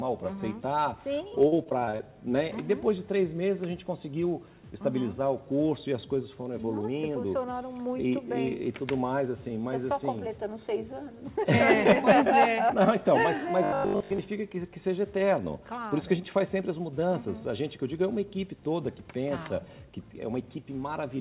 ou para uhum. aceitar. Sim. Ou para, né, uhum. e depois de três meses a gente consegue conseguiu estabilizar uhum. o curso e as coisas foram evoluindo. Nossa, funcionaram muito e, bem. E, e, tudo mais, assim. Tá mas, só assim, completando seis anos. É, pois é. Não, então, é. mas, mas isso não significa que, que seja eterno. Claro. Por isso que a gente faz sempre as mudanças. Uhum. A gente, que eu digo, é uma equipe toda que pensa, ah. que é uma equipe maravilhosa,